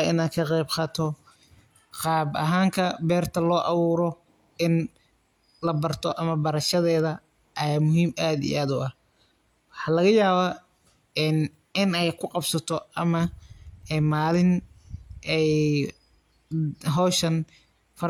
inad kagebgato, qaab ahanka berta loawuro, in labarto ama barashadeda aya muxiim aad iyo aad uah, waxa lagayawa een in ay kuqabsato ama malin ay xowshaan